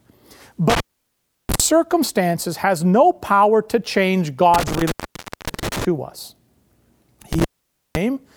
But circumstances has no power to change God's to us. He same